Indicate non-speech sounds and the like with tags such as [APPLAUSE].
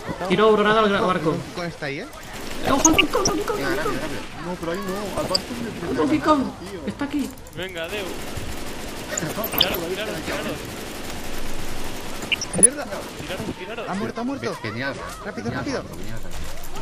Tiro nada al oh, barco. está ahí, eh? eh? ¡Ojo al balcón, No, pero ahí no, al barco está aquí. Venga, Deu. tiraron, [LAUGHS] tiraron, tiraron ¡Mierda! Tiraros, tiraros. Ha muerto, ha muerto. Genial. Rápido, rápido.